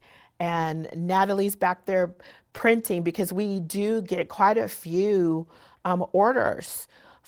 And Natalie's back there printing because we do get quite a few um, orders